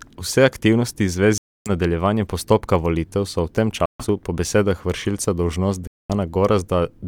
Vse aktivnosti v zvezi nadaljevanjem postopka volitev so v tem času po besedah vršilca dolžnosti dekana Gorazda